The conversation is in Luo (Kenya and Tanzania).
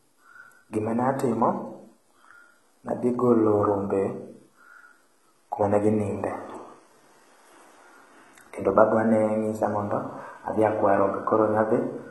gimane atimo, nadhi golo rombe kuma ne gininde. Kendo babwa ne ng'isa mondo adhi akwa rombe, koro nadhi